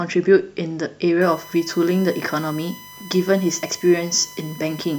contribute in the area of retooling the economy given his experience in banking